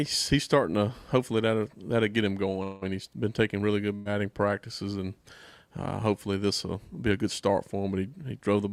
he's he's starting to. Hopefully that'll that'll get him going. mean, he's been taking really good batting practices, and uh, hopefully this will be a good start for him. But he, he drove the